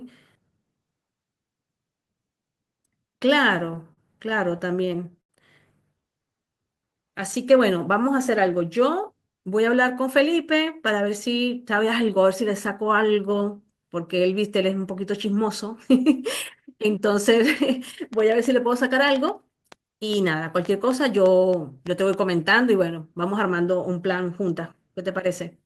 Claro, claro, también. Así que bueno, vamos a hacer algo. Yo voy a hablar con Felipe para ver si sabe algo, a ver si le saco algo, porque él, viste, él es un poquito chismoso. Entonces, voy a ver si le puedo sacar algo. Y nada, cualquier cosa yo, yo te voy comentando y bueno, vamos armando un plan juntas. ¿Qué te parece?